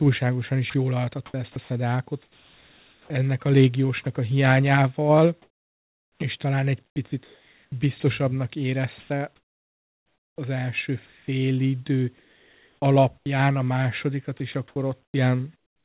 túlságosan is jól altatta ezt a szedákot ennek a légiósnak a hiányával, és talán egy picit biztosabbnak érezte az első fél idő alapján a másodikat, és akkor ott ilyen